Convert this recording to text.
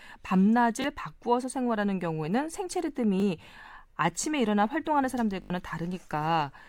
밤낮을 바꾸어서 생활하는 경우에는 생체 리듬이 아침에 일어나 활동하는 사람들과는 다르니까